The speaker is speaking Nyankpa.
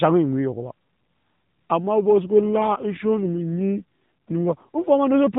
shaŋ eŋui eyɔkɔ ba, ama ovɔɔ su ko la o sho onumo onyi nume eva ovoo no kosh osati onumo onyi nume eva ovoɔ no